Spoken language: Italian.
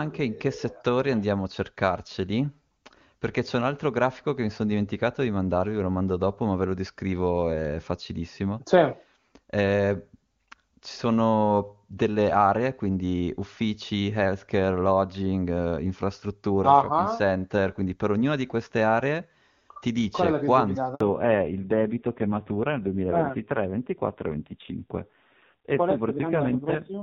anche in che eh, settori andiamo a cercarceli, perché c'è un altro grafico che mi sono dimenticato di mandarvi, ve lo mando dopo, ma ve lo descrivo, è facilissimo. Sì. Eh, ci sono delle aree, quindi uffici, healthcare, lodging, eh, infrastruttura, uh-huh. shopping center, quindi per ognuna di queste aree ti dice è quanto è il debito che matura nel 2023, eh. 24 e 25. E Qual tu praticamente...